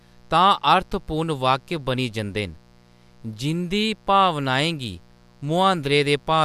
तां अर्थपूर्ण वाक्य बनी जंदे न, जिंʼदी भावनाएं गी मुहांदरे दे